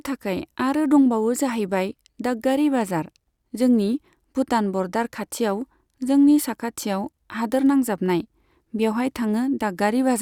थाखाय आरो दंबावो जाहैबाय दागगारि बाजार। जोंनि भुटान बर्दार खाथिआव जोंनि साखाथियाव हादोर नांजाबनाय, बेवहाय थाङो दागगारि बाजाराव।